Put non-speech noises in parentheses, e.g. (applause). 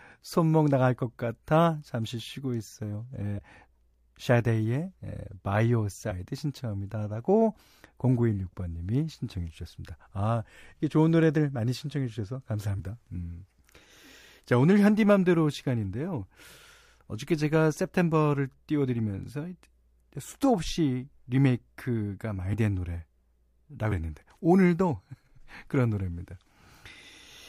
손목 나갈 것 같아 잠시 쉬고 있어요. 예. 샤데이의 예, 바이오 사이드 신청합니다. 라고 0916번님이 신청해 주셨습니다. 아, 이게 좋은 노래들 많이 신청해 주셔서 감사합니다. 음. 자, 오늘 현디맘대로 시간인데요. 어저께 제가 세템버를 띄워드리면서 수도 없이 리메이크가 많이 된 노래라 그랬는데, 오늘도 (laughs) 그런 노래입니다.